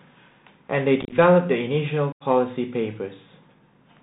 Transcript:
and they develop the initial policy papers